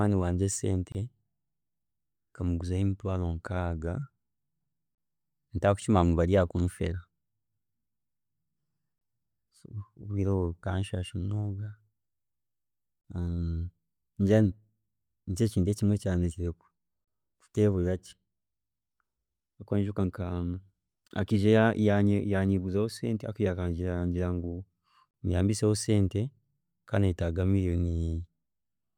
wangye esente, nkamuguzaho emitwaaro nkaaga ntari kukimanya nti bari ahakmunfera, obwire obwo bukanshaasha munonga ningira nikyakindi kimwe ekyandetiire kutehurira gye habwokuba ninyijuka nka, akeija yanyeguzaho sente akeija yangira ngu muyambiseho sente, akaba nayetaage million,